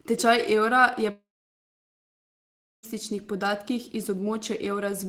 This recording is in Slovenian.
Tečaj evra je statističnih podatkih iz območja evra